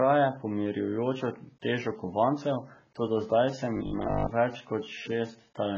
raje pomirjujočo težo kovancev, toda zdaj sem imel več kot šest